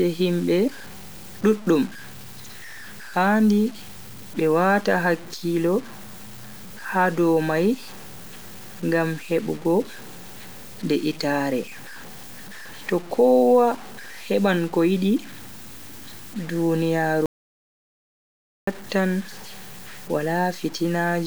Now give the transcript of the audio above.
himbe duudum handi be wata hakkilo ha dow mai ngam hebugo de'itaare. to kowa heban ko yidi, duniyaaru lattan wala fitinaji